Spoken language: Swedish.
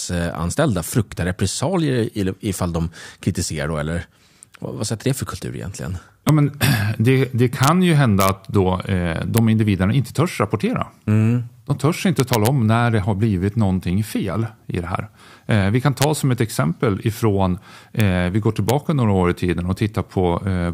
statsanställda fruktar repressalier ifall de kritiserar då, eller vad sätter det för kultur egentligen? Ja, men det, det kan ju hända att då, eh, de individerna inte törs rapportera. Mm. De törs inte tala om när det har blivit någonting fel i det här. Eh, vi kan ta som ett exempel ifrån, eh, vi går tillbaka några år i tiden och tittar på eh,